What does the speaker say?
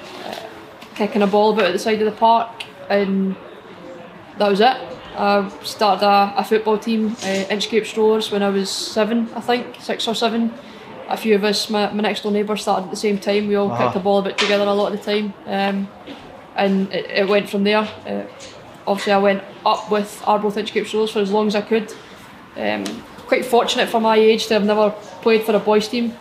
kicking a ball about at the side of the park, and that was it. I started a, a football team, uh, Inchcape Strollers, when I was seven, I think, six or seven. A few of us, my, my next door neighbour, started at the same time. We all uh-huh. kicked the ball about together a lot of the time, um, and it, it, went from there. Uh, obviously, I went up with Arbroath Inchcape Strollers for as long as I could. Um, quite fortunate for my age to have never played for a boys' team.